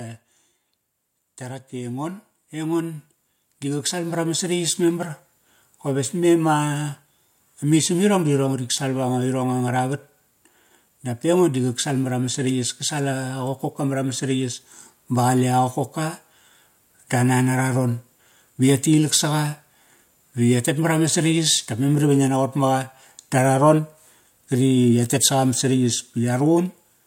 yarak engon, engon di qak sal marama saraiyas memar. Koves me ma, amisam irong di irong nga rik sal vanga irong angara vat. Dap e engon di qak sal marama saraiyas. Ka sal a, a qokoka marama saraiyas. Ba qale a qokoka da nan ara ron. Ba ya tilak saqa, ba ya tet mara ma saraiyas ba memar iva ngia naqot maqa dara ron. Kari i ya tet saqa mat saraiyas ba ya ruqun.